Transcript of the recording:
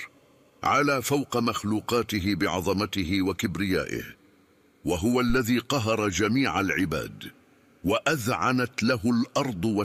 على فوق مخلوقاته بعظمته وكبريائه وهو الذي قهر جميع العباد واذعنت له الارض